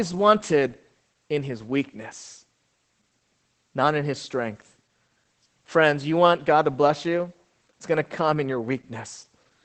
wanted in his weakness, not in his strength. Friends, you want God to bless you? It's going to come in your weakness,